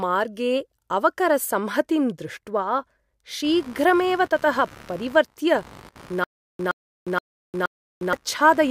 स्वमार्गे अवकरसंहतिं दृष्ट्वा शीघ्रमेव ततः परिवर्त्य आच्छादयन्।